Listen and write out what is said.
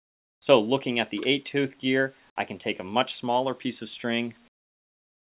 So looking at the eight tooth gear, I can take a much smaller piece of string,